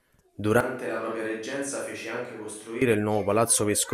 Durante la propria reggenza fece anche costruire il nuovo palazzo vescovile